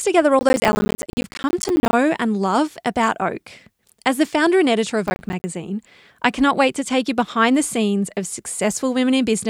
together all those elements you've come to know and love about Oak. As the founder and editor of Oak Magazine, I cannot wait to take you behind the scenes of successful women in